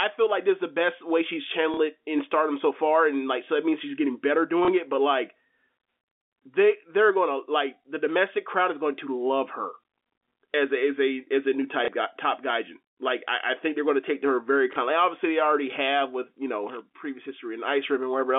I feel like this is the best way she's channeled it in Stardom so far, and like so that means she's getting better doing it. But like, they they're gonna like the domestic crowd is going to love her as a as a as a new type guy, top gaijin. Like I, I think they're going to take to her very kindly. obviously, they already have with you know her previous history in Ice Ribbon, wherever